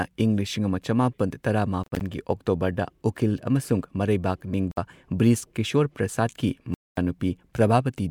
ꯏꯪ ꯂꯤꯁꯤꯡ ꯑꯃ ꯆꯃꯥꯄꯟ ꯇꯔꯥ ꯃꯥꯄꯟꯒꯤ ꯑꯣꯛꯇꯣꯕꯔꯗ ꯎꯀꯤꯜ ꯑꯃꯁꯨꯡ ꯃꯔꯩꯕꯥꯛ ꯅꯤꯡꯕ ꯕ꯭ꯔꯤꯖ ꯀꯤꯁꯣꯔ ꯄ꯭ꯔꯁꯥꯗꯀꯤ ꯃꯆꯥꯅꯨꯄꯤ ꯄ꯭ꯔꯚꯥꯕꯇꯤ